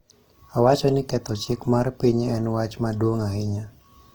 Owacho ni ketho chik mar piny en wach maduong� ahinya